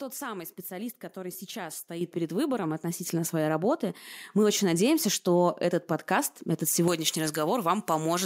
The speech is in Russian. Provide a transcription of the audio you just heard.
тот самый специалист, который сейчас стоит перед выбором относительно своей работы, мы очень надеемся, что этот подкаст, этот сегодняшний разговор вам поможет